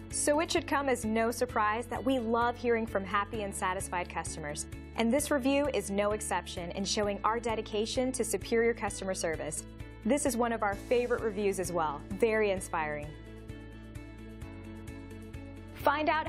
So it should come as no surprise that we love hearing from happy and satisfied customers. And this review is no exception in showing our dedication to superior customer service. This is one of our favorite reviews as well. Very inspiring. Find out